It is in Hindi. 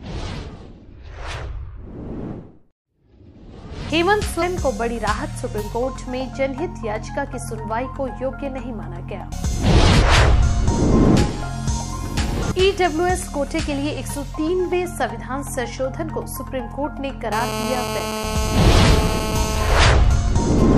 हेमंत सोरेन को बड़ी राहत सुप्रीम कोर्ट में जनहित याचिका की सुनवाई को योग्य नहीं माना गया ईडब्ल्यूएस e कोटे के लिए एक संविधान संशोधन को सुप्रीम कोर्ट ने करार दिया वैध